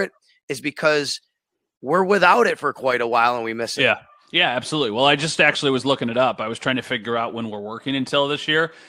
it, is because we're without it for quite a while and we miss it. Yeah. Yeah, absolutely. Well, I just actually was looking it up. I was trying to figure out when we're working until this year,